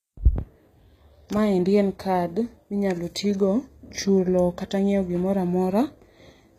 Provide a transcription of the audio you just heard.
Maendi en card minyalo tigo, chulo kata nyiewo gimoro amora